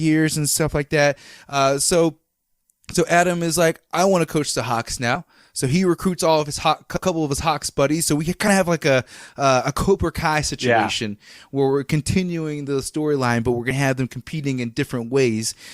years and stuff like that. Uh, so, so Adam is like, I want to coach the Hawks now. So he recruits all of his hot, couple of his Hawks buddies. So we kind of have like a uh, a Cobra Kai situation yeah. where we're continuing the storyline, but we're gonna have them competing in different ways.